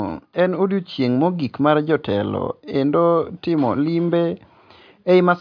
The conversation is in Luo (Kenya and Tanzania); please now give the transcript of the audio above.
en odiochieng mogik mar jatelo endo timo limbe ei